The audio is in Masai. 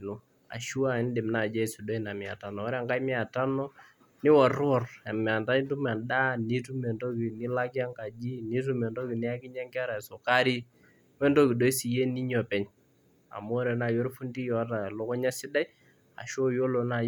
ino ore enkae mia tano niworwior metaa itum endaa ,nitum entoki nilakie enkaji ,nitum entoki niyakinyie nkera esukari wentoki doi ninya siiyie openy amu ore naaji orfundi oota elukunya sidai ashu oyiolo naaji